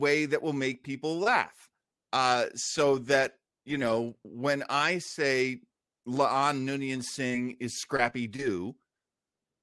way that will make people laugh uh, so that you know when i say La'an Noonien Singh is Scrappy-Doo